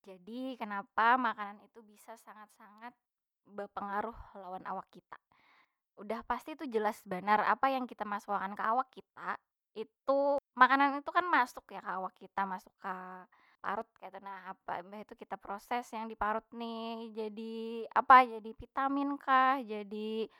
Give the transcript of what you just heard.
Jadi kenapa makanan itu bisa sangat- sangat bapangaruh lawan awak kita? Udah pasti tu jelas banar, apa yang kita masuk akan ka awak kita. Itu, makanan itu kan masuk ya ka awak kita, masuk ka parut kaytu nah. Apa mbah itu kita proses yang di parut nih, jadi apa jadi vitamin kah, jadi-